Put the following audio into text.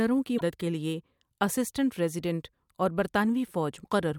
کی مدد کے لیے اسسٹنٹ ریزیڈنٹ اور برطانوی فوج مقرر